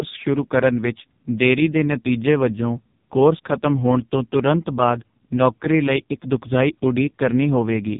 ਸ਼ੁਰੂ ਕਰਨ ਵਿੱਚ ਦੇਰੀ ਦੇ ਨਤੀਜੇ ਵਜੋਂ ਕੋਰਸ ਖ਼ਤਮ ਹੋਣ ਤੋਂ ਤੁਰੰਤ ਬਾਅਦ ਨੌਕਰੀ ਲਈ ਇੱਕ ਦੁਖਦਾਈ ਉਡੀਕ ਕਰਨੀ ਹੋਵੇਗੀ।